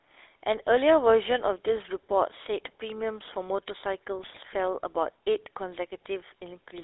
an earlier version of this report said premiums for motorcycles fell about eight consecutive increases